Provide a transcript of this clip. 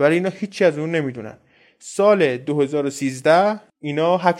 ولی اینا هیچی از اون نمیدونن سال 2013 اینا هک